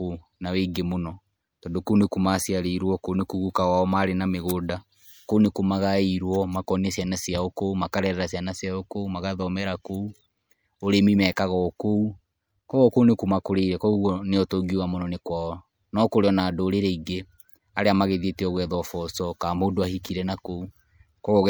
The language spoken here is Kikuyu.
kũu na ũingĩ mũno, tondũ kũu nĩkũo maciarĩirwo kũu nĩkũo guka wao marĩ na migunda, kũu nĩkũo magaĩirwo na makonia ciana ciao kũu, makarerera ciana ciao kũu, magathomera kũu, ũrĩmi mekaga okũu. Kogũo kũu nĩkũo makũrĩire, kogũo nio tũngiũga mũno nĩ kwao no kũrĩ ona ndũrĩrĩ ingĩ arĩa magĩthiĩte gwetha uboco ka mũndũ ahikire nakũu, kogũo